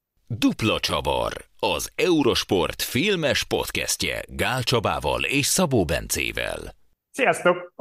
Dupla csavar, az Eurosport filmes podcastje Gál Csabával és Szabó Bencével. Sziasztok!